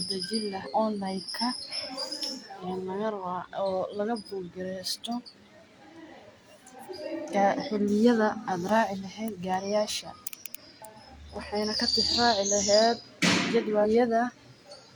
dajin online ka ah inagara lagabboogereysto caad hilmiyada aad raacinahay gaariyaasha. Waxayna ka tixraacinaheed jedwaadkan hilmiyada